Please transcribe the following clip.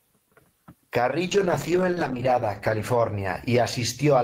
Carrillo nació en La Mirada, California y asistió a